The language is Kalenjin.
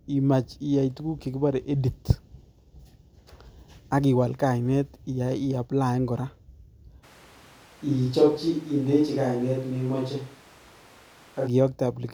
imach iyai tukuk che kibore edit akiwal kainet iaplian kora, ichopchi indechi kainet ne moche, akiyokte